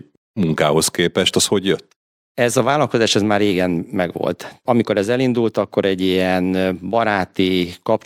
munkához képest, az hogy jött? Ez a vállalkozás ez már régen megvolt. Amikor ez elindult, akkor egy ilyen baráti